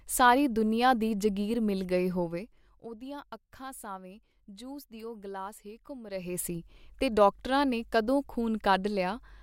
ਸਾਰੀ ਦੁਨੀਆ ਦੀ ਜਗੀਰ ਮਿਲ ਗਈ ਹੋਵੇ ਉਹਦੀਆ ਅੱਖਾਂ ਸਾਵੇਂ ਜੂਸ ਦਿਓ ਗਲਾਸ ਹੀ ਘੁੰਮ ਰਹੇ ਸੀ ਤੇ ਡਾਕਟਰਾਂ ਨੇ ਕਦੋਂ ਖ਼ੂਨ ਕੱਢ ਲਿਆ